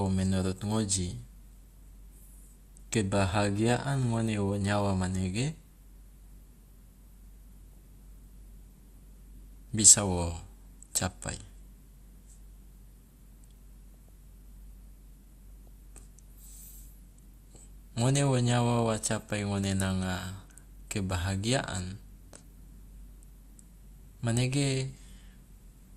menurut ngoji kebahagiaan ngone wo nyawa manege bisa wo capai. Ngone wo nyawa wa capai ngone nanga kebahagiaan, manege